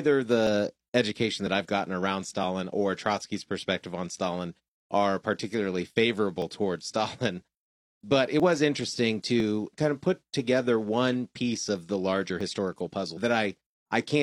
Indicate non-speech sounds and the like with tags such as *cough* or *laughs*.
the education that I've gotten around Stalin or Trotsky's perspective on Stalin are particularly favorable towards *laughs* Stalin. But it was interesting to kind of put together one piece of the larger historical puzzle that I I can't